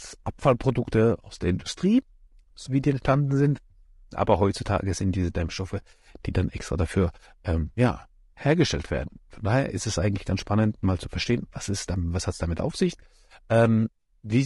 Abfallprodukte aus der Industrie, so wie die entstanden sind. Aber heutzutage sind diese Dämmstoffe, die dann extra dafür ähm, ja, hergestellt werden. Von daher ist es eigentlich ganz spannend, mal zu verstehen, was, was hat es damit auf sich. Ähm, wie